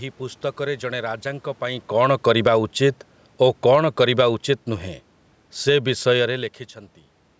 ଏହି ପୁସ୍ତକରେ ଜଣେ ରାଜାଙ୍କ ପାଇଁ କ'ଣ କରିବା ଉଚିତ ଓ କ'ଣ କରିବା ଉଚିତ ନୁହେଁ, ସେ ବିଷୟରେ ଲେଖିଛନ୍ତି,